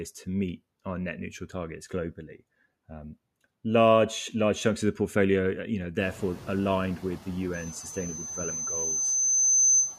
to meet our net neutral targets globally. Um, large large chunks of the portfolio, you know, therefore aligned with the UN Sustainable Development Goals.